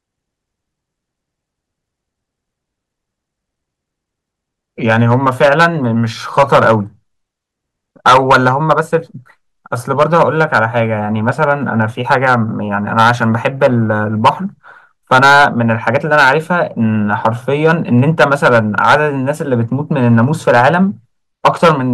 يعني هم فعلا م- مش خطر قوي او ولا هم بس اصل برضه هقول لك على حاجه يعني مثلا انا في حاجه م- يعني انا عشان بحب ال- البحر فانا من الحاجات اللي انا عارفها ان حرفيا ان انت مثلا عدد الناس اللي بتموت من الناموس في العالم اكتر